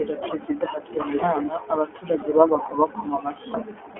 Président Habyarimana abaturage babaga bakoma amashyi